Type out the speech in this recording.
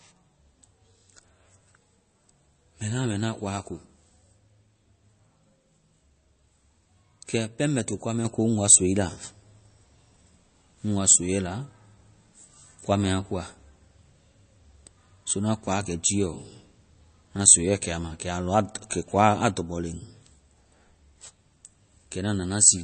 Mɛ na mɛ na kua ko. Kɛ pɛŋ mɛ to wa, ŋ wa soi ya. Ŋ wa soiɛ la kua mɛ a koa. So na kua kɛ jiiɛ. Na soiɛ kɛ aa ma. Kɛ kua-aa dɔgbɔ len. Kɛ na na, na sii